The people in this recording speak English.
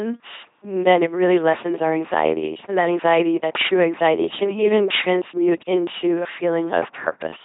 then it really lessens our anxiety. And that anxiety, that true anxiety, can even transmute into a feeling of purpose.